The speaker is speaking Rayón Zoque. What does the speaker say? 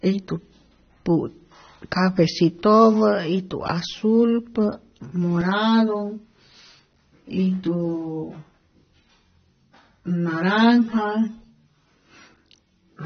ijtu pu' cafecitopä, ijtu azulpä', morado, ijtu naranja,